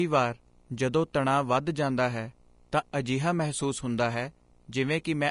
ਵਾਰ, ਜਦੋਂ ਤਣਾਅ ਵਧ ਜਾਂਦਾ ਹੈ, ਤਾਂ ਅਜਿਹਾ ਮਹਿਸੂਸ ਹੁੰਦਾ ਹੈ ਜਿਵੇਂ ਕਿ ਮੈਂ